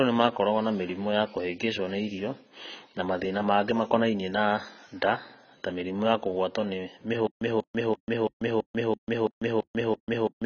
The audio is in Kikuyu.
nĩ makoragwo na mĩrimũ ya kũhĩngĩcwo nĩ irio, na mathĩna mangĩ makonainie na nda ta mĩrimũ ya kũgwatwo nĩ mĩhũmũ